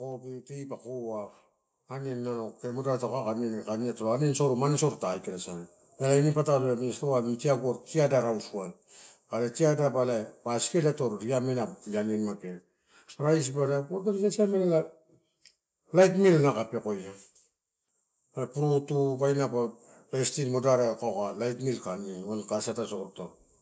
coffee tea pa koa aniani nalo, kee moderare takaua kai aniani kai ani atoro aniani, mane soro ta aikala sala ela ini patalo amini, stoaia amini tiagu tiada rausudai are tiadaibu pa sekele atoriai imela in aniani magea. Raisiba odorola ida siamela light meal nalo kai pekoia tara purutu, painapa first thing nalo maderareai alo kaina aniani atoro,